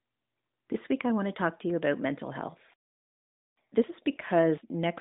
This week, I want to talk to you about mental health. This is because next